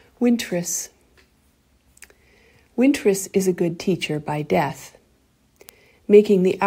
Wintress. Wintress is a good teacher by death, making the